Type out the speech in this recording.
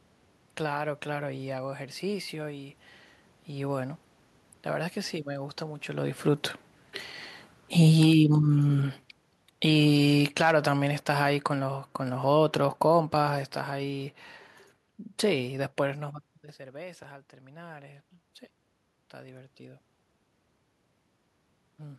claro, claro, y hago ejercicio y, y bueno, la verdad es que sí, me gusta mucho, lo disfruto. Y, mm, y claro, también estás ahí con los, con los otros compas, estás ahí, sí, y después nos vamos de cervezas al terminar, es- sí, está divertido.